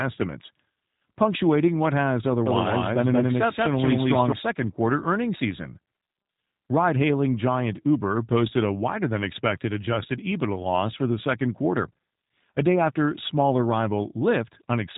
estimates, punctuating what has otherwise been an exceptionally strong second quarter earnings season. Ride hailing giant Uber posted a wider than expected adjusted EBITDA loss for the second quarter. A day after smaller rival Lyft